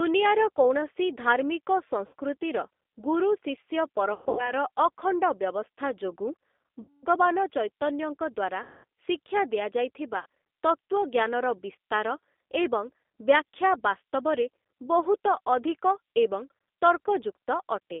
ଦୁନିଆର କୌଣସି ଧାର୍ମିକ ସଂସ୍କୃତିର ଗୁରୁ ଶିଷ୍ୟ ପରମ୍ପରାର ଅଖଣ୍ଡ ବ୍ୟବସ୍ଥା ଯୋଗୁଁ ଭଗବାନ ଚୈତନ୍ୟଙ୍କ ଦ୍ଵାରା ଶିକ୍ଷା ଦିଆଯାଇଥିବା ତତ୍ତ୍ଵଜ୍ଞାନର ବିସ୍ତାର ଏବଂ ବ୍ୟାଖ୍ୟା ବାସ୍ତବରେ ବହୁତ ଅଧିକ ଏବଂ ତର୍କଯୁକ୍ତ ଅଟେ ।